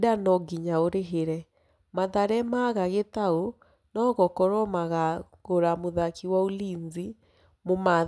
(Mahinda-nonginya ũrĩhĩre)Mathare maga Gitau, nogũkorwo makagũra mũthaki wa Ulinzi mũmathai